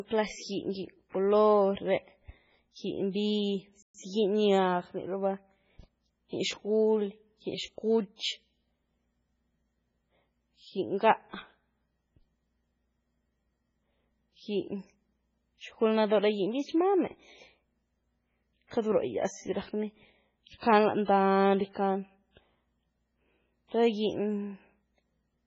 clazy giny giny color reh, giny biz, giny nyág rni raába, giny xguly, giny xcutx, giny ngá, giny xguly ni ná doh ra giny bítx mámequeity bró-gyaz di rack-nee, rckany lan-dany rckany ra giny